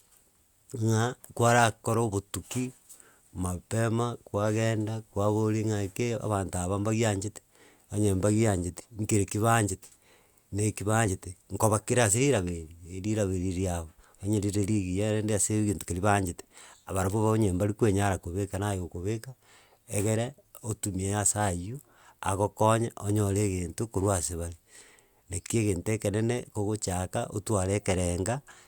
ng'a kwarakora obotuki mapema kwagenda, kwaboria ng'a kei, abanto aba mbagianchete, onye bagiancheti, nkereki baanchete, na eki baanchete, nkoba kere ase riraba eri, riraba eri riabo, onye rire rigiya rende ase egento keria baanchete, abarabwo onye mbari koenyara kobeka naye okobeka, egere otumie asa aywo, agokonye onyore egento korwa ase bare. Nakio egento ekenene ogochaka otware ekerenga.